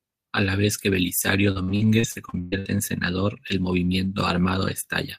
A la vez que Belisario Domínguez se convierte en senador, el movimiento armado estalla.